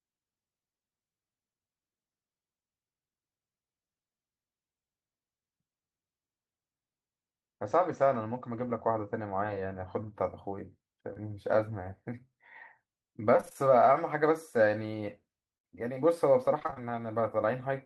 يا صاحبي سهل أنا ممكن أجيب لك واحدة تانية معايا يعني أخد بتاعت أخويا فاهمني؟ مش أزمة يعني بس بقى أهم حاجة بس يعني يعني بص هو بصراحة احنا هنبقى طالعين هايكنج